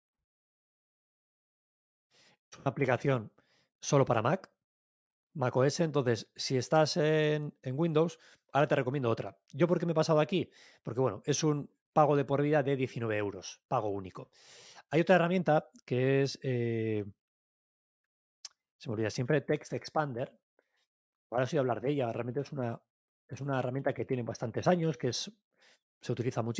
Es una aplicación solo para Mac, macOS. Entonces, si estás en, Windows, ahora te recomiendo otra. ¿Yo por qué me he pasado aquí? Porque, bueno, es un pago de por vida de 19 euros, pago único. Hay otra herramienta que es eh, siempre Text Expander. Ahora sí hablar de ella, realmente es una, es una herramienta que tiene bastantes años, que es se utiliza